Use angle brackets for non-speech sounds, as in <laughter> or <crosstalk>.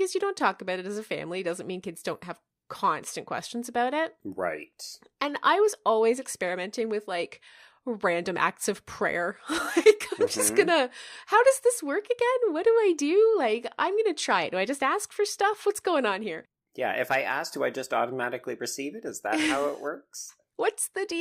because you don't talk about it as a family doesn't mean kids don't have constant questions about it right and i was always experimenting with like random acts of prayer <laughs> like i'm mm-hmm. just gonna how does this work again what do i do like i'm gonna try it do i just ask for stuff what's going on here yeah if i ask do i just automatically receive it is that how it works <laughs> what's the